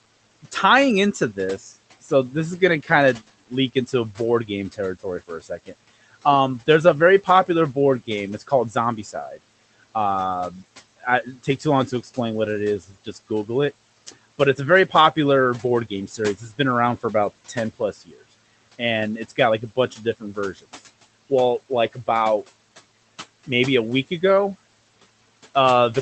yeah. tying into this, so this is going to kind of leak into a board game territory for a second. Um there's a very popular board game. It's called Zombicide. Uh I take too long to explain what it is. Just Google it but it's a very popular board game series. It's been around for about 10 plus years and it's got like a bunch of different versions. Well, like about maybe a week ago, uh, the